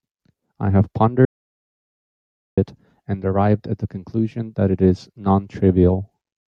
I have pondered bit and arrived at the conclusion that it is non-trivial.